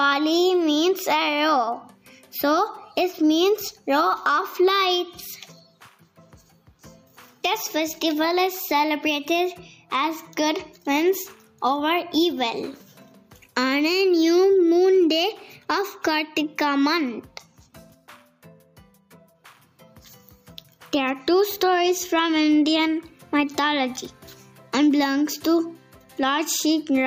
Vali means a row, So it means row of lights. This festival is celebrated as good wins over evil on a new moon day of Kartika month. There are two stories from Indian mythology. One belongs to Lord Shri